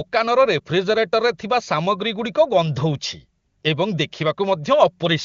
ଦୋକାନର ରେଫ୍ରିଜରେଟରରେ ଥିବା ସାମଗ୍ରୀଗୁଡ଼ିକ ଗନ୍ଧଉଛି ଏବଂ ଦେଖିବାକୁ ମଧ୍ୟ ଅପରିଷ୍କାର।